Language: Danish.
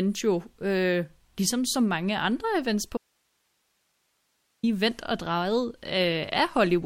event jo, øh, ligesom så mange andre events på blive vendt og drejet øh, af Hollywood.